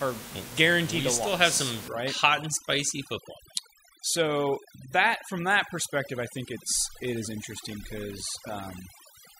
are guaranteed. We to still have some right? hot and spicy football. So that from that perspective, I think it's it is interesting because, um,